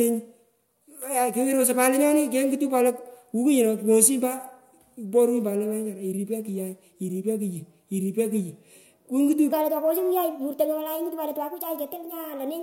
lenyu, aiya kerosoi pat lenyoni kenguta pat lo kukuyu kwoghshiyi pat koporunyi lo pat wechara keripe kuyai iripe kuyu i kungu tanyi pat lo tokwoghsho kukuyai kutongoi wolai ingutunyi pat lo twaku chai katul nya ntonanyu